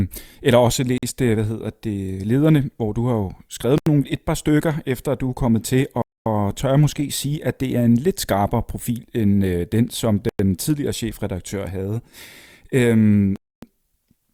eller også læst, øh, hvad hedder det, lederne, hvor du har jo skrevet nogle, et par stykker, efter du er kommet til, og tør jeg måske sige, at det er en lidt skarpere profil, end øh, den, som den tidligere chefredaktør havde. Øh,